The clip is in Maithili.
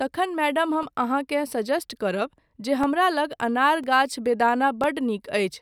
तखन मैडम हम अहाँकेँ सजेस्ट करब जे हमरा लग अनार गाछ बेदाना बड्ड नीक अछि